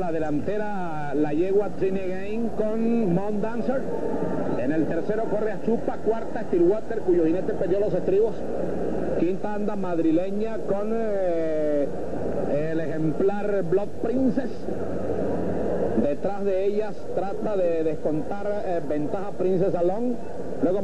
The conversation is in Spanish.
la delantera la yegua Trini game con Mount Dancer. En el tercero corre a Chupa, cuarta Stillwater, cuyo jinete perdió los estribos. Quinta anda madrileña con eh, el ejemplar Blood Princess. Detrás de ellas trata de descontar eh, ventaja Princess Alon, Luego